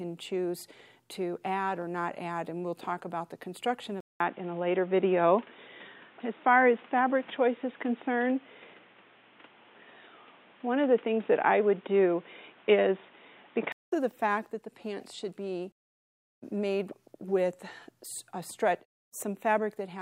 can choose to add or not add, and we'll talk about the construction of that in a later video. As far as fabric choice is concerned, one of the things that I would do is because of the fact that the pants should be made with a stretch, some fabric that has